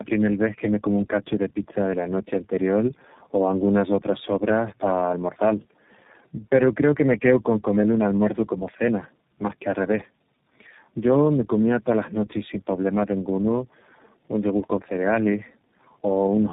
primel ves que me comu un cachu de pizza dela nochi anteriol o angunas otras sobras pa almorçal, peru creu que me queu con comel un almuerçu comu cena, más que a revés... Yo me comía tolas nochis sin poblema dengunu un yogul con cerealis, o unus